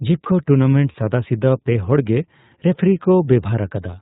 ᱡᱤᱵᱠᱟᱹ tournament ᱥᱟᱫᱟᱥᱤᱫᱟᱹ ᱯᱮᱦᱚᱲ ᱜᱮ ᱨᱮᱯᱷᱚᱨᱤ ᱠᱚ ᱵᱮᱵᱷᱟᱨ ᱟᱠᱟᱫᱟ ᱾